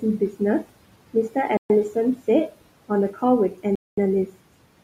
business Mister Ellison said on a call with analysts